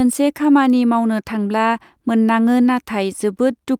मोनसे खामानि मावनो थांब्ला माननाङो नाथाय जोबोद